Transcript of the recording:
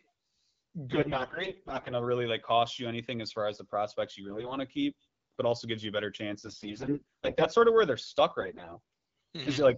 mm-hmm. good, not great, not gonna really like cost you anything as far as the prospects you really want to keep, but also gives you a better chance this season. Like that's sort of where they're stuck right now. Is mm-hmm. like